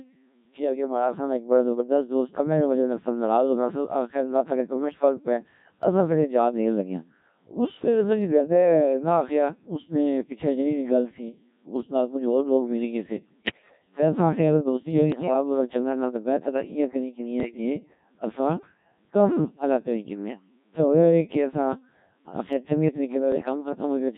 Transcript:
کیاکہ اسا نا اک چنگا دوست کمہ نی وجہ نال ناراض ہونا سا اسا آکھیا نا تاڑے کمہچ فرق پہ ،اسا فرا اے جا دین لگے آ ۔اس فر اسا کی ذئدہ نا آکھیا اس پچھہ جیڑی وی گل سی اس نال کج ہور لوک ملی گئے سا اسا آکھیا کہ دوستی یاری نا خراب کرا چنگا نا ۔بہتر آ کہ اییہ کری کنیا کہ اسا کم الگ کری کنے آ ،تہ ہویا اے کہ اسا آکھیا کہ چنگے طریقے نال ختم کرییہ